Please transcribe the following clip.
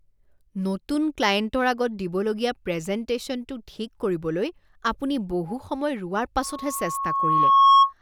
নতুন ক্লায়েণ্টৰ আগত দিবলগীয়া প্ৰেজেণ্টেশ্যনটো ঠিক কৰিবলৈ আপুনি বহু সময় ৰোৱাৰ পাছতহে চেষ্টা কৰিলে।